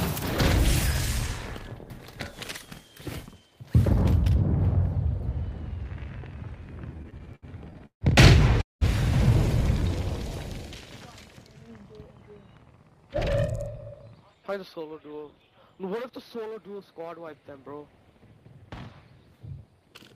Find a solo duo. What if the solo duo squad wipe them, bro?